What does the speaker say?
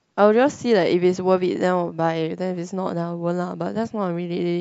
I'll just see like if it's worth it then I'll buy but if it's not then I won't lah but that's not really